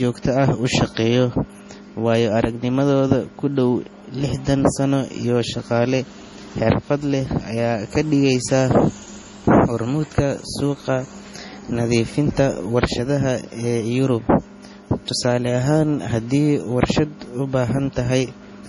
joogto ah u shaqeeyo. Waayo-aragnimadooda ku dhow lixdan sano iyo shaqaale xirfad leh ayaa ka dhigaysa hormuudka suuqa nadiifinta warshadaha ee Yurub. Tusaale ahaan, haddii warshad u baahan tahay